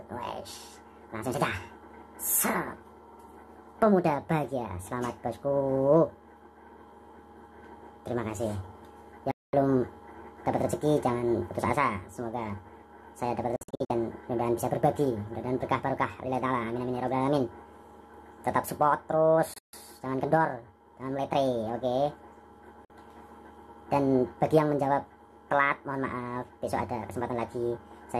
wes. Langsung saja. Set pemuda bahagia. Selamat bosku. Terima kasih. Yang belum dapat rezeki jangan putus asa. Semoga saya dapat rezeki dan mudah-mudahan bisa berbagi. Mudah-mudahan berkah barokah. Lillahi taala. Amin amin ya rabbal alamin. Tetap support terus. Jangan kendor, jangan meletre, oke? Okay? Dan bagi yang menjawab telat, mohon maaf. Besok ada kesempatan lagi. Saya